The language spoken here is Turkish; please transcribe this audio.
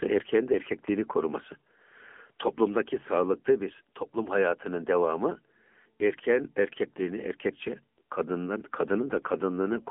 erkeğin de erkekliğini koruması. Toplumdaki sağlıklı bir toplum hayatının devamı erken erkekliğini erkekçe, kadından kadının da kadınlığını